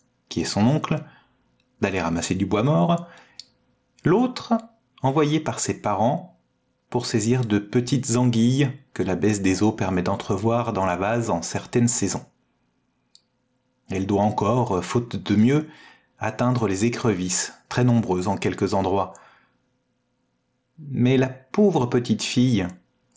qui est son oncle, d'aller ramasser du bois mort, l'autre envoyé par ses parents pour saisir de petites anguilles que la baisse des eaux permet d'entrevoir dans la vase en certaines saisons. Elle doit encore, faute de mieux, atteindre les écrevisses, très nombreuses en quelques endroits. Mais la pauvre petite fille,